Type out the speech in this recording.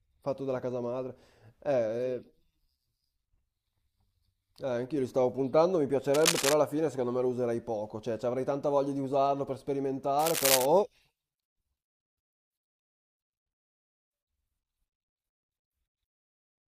Fatto dalla casa madre. Eh, eh, eh, anch'io li stavo puntando, mi piacerebbe, però alla fine secondo me lo userei poco, cioè ci avrei tanta voglia di usarlo per sperimentare, però... oh,